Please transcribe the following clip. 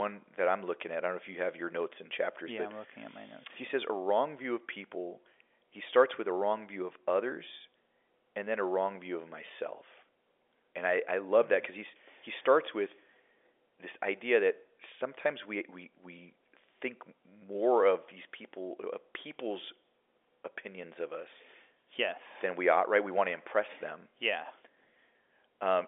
one that I'm looking at. I don't know if you have your notes and chapters. Yeah, but I'm looking at my notes. He says a wrong view of people. He starts with a wrong view of others, and then a wrong view of myself. And I, I love that because mm-hmm. he's he starts with this idea that sometimes we we we think more of these people of people's opinions of us yes than we ought right we want to impress them yeah um,